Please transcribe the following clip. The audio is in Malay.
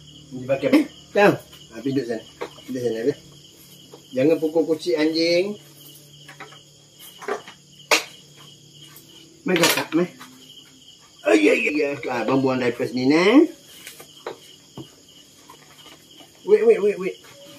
Dia pakai eh. Tahu? Habis duduk sana. Duduk sana. Habis Eh? Jangan pukul kucing anjing. Mari kakak. Mari. Ayah, oh, ayah, ayah. Ah, abang buang diapers ni ni. Wait, wait, wait, wait.